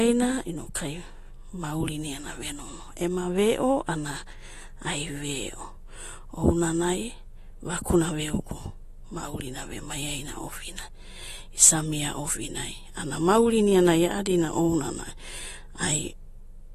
inokai maurina ai venonoa, ema ve'o ana ai ve'o. Ounanai vakuna ve'ogu maurina vemaiaina ovinai isa mia ovinai, isa mia ovinai ana maurina ai a'adina ounanai, ai